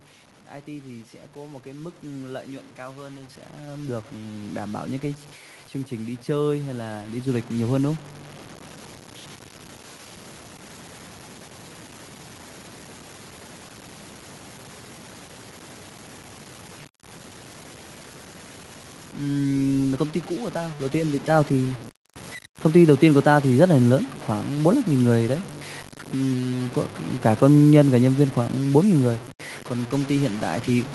IT thì sẽ có một cái mức lợi nhuận cao hơn nên sẽ được đảm bảo những cái chương trình đi chơi hay là đi du lịch nhiều hơn đúng không Ừm, công ty cũ của tao đầu tiên thì tao thì Công ty đầu tiên của ta thì rất là lớn, khoảng 45 nghìn người đấy. Ừm, có cả công nhân cả nhân viên khoảng 4.000 người. Còn công ty hiện tại thì cũng